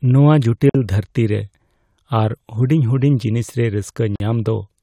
ᱱᱚᱶᱟ ᱡᱚᱴᱤᱞ ᱫᱷᱟᱹᱨᱛᱤ ᱨᱮ ᱟᱨ ᱦᱩᱰᱤᱧ ᱦᱩᱰᱤᱧ ᱡᱤᱱᱤᱥ ᱨᱮ ᱨᱟᱹᱥᱠᱟᱹ ᱧᱟᱢ ᱫᱚ